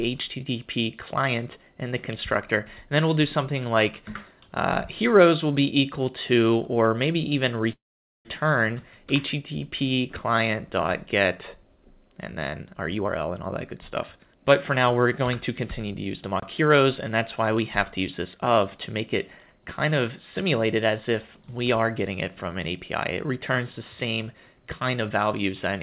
HTTP client in the constructor, and then we'll do something like uh, heroes will be equal to, or maybe even return HTTP client dot get, and then our URL and all that good stuff. But for now, we're going to continue to use the mock heroes, and that's why we have to use this of to make it kind of simulated as if we are getting it from an API. It returns the same kind of values that an